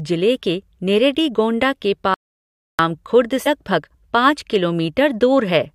जिले के नेरेडीगोंडा के पास तरनाम खुर्द लगभग पाँच किलोमीटर दूर है।